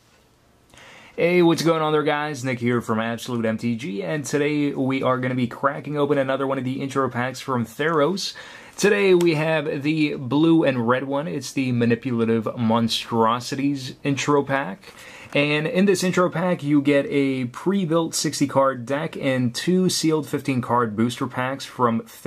Hey, what's going on there, guys? Nick here from Absolute MTG, and today we are going to be cracking open another one of the intro packs from Theros. Today we have the blue and red one. It's the Manipulative Monstrosities intro pack. And in this intro pack, you get a pre-built 60-card deck and two sealed 15-card booster packs from